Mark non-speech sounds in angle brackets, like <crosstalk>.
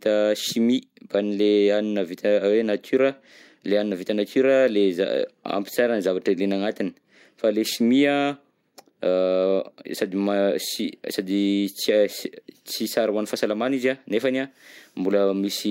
vita chimie, ka anle hanina vita le hoe nature, le hanina vita nature le za- ampy sara ny zavatra ilaigna agnatiny, fa le chimie an <hesitation> sady ma-si- sady ma- sy sara ho an'ny fahasalamana izy nefany an mbola misy